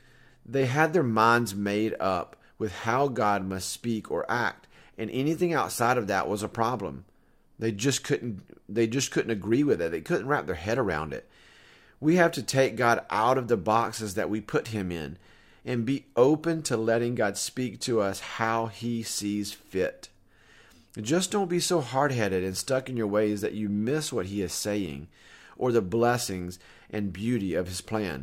They had their minds made up with how God must speak or act, and anything outside of that was a problem. They just couldn't they just couldn't agree with it. They couldn't wrap their head around it. We have to take God out of the boxes that we put him in and be open to letting God speak to us how he sees fit. Just don't be so hard-headed and stuck in your ways that you miss what he is saying or the blessings and beauty of his plan.